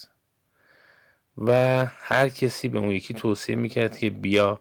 و هر کسی به اون یکی توصیه میکرد که بیا